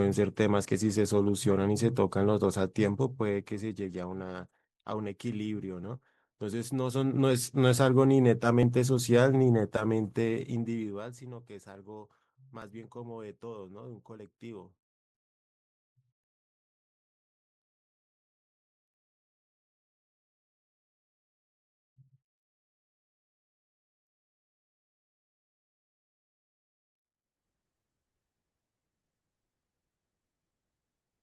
pueden ser temas que si se solucionan y se tocan los dos a tiempo, puede que se llegue a una, a un equilibrio, ¿no? Entonces no son, no es, no es algo ni netamente social ni netamente individual, sino que es algo más bien como de todos, ¿no? De un colectivo.